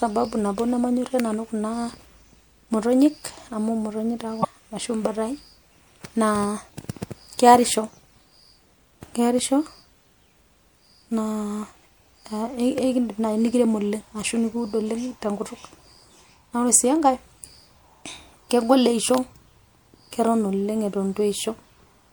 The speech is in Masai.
sababu nabo nemanyorrie Nanu Kuna motonyik amu imotonyik taa ashu ibataii naa keerisho keerisho naa kakiidim nayi nikirem oleng' ashu nikiud oleng' tenkutuk naa ore sii engae kegol eisho, keton oleng' Eton Eton eitu eisho,